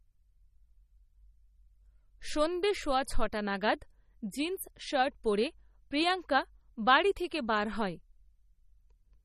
সন্ধে সওয়া ছটা নাগাদ, জিন্সশার্ট পরে প্রিয়াঙ্কা বাড়ি থেকে বার হয়